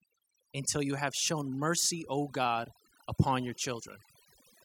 until you have shown mercy, O God, upon your children.